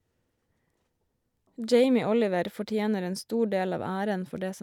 Jamie Oliver fortjener en stor del av æren for det